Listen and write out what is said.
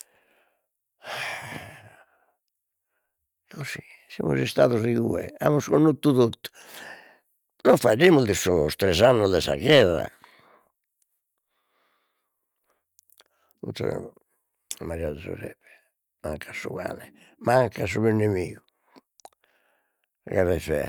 a e semus istados igue, amus connotu totu, non faeddemus de sos tres annos de sa gherra 'Esu Maria Zuseppe, manc'a su cane, manc'a su peus nemigu, sa gherra est fea,